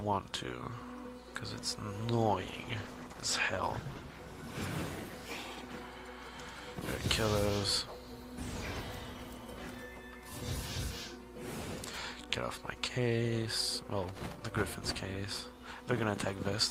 want to. Because it's annoying as hell. kill those. Get off my case. Well, the Griffin's case. They're gonna attack Vestals.